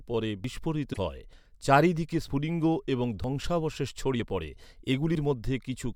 তারপর বিস্ফোরিত হয়। চার দিকে স্ফুলিঙ্গ এবং ধ্বংসাবশেষ ছড়িয়ে পড়ে। এগুলির মধ্যে কিছু